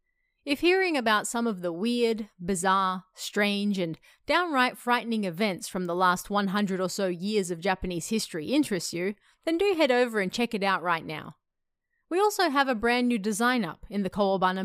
If hearing about some of the weird, bizarre, strange, and downright frightening events from the last 100 or so years of Japanese history interests you, then do head over and check it out right now. We also have a brand new design up in the Kowabana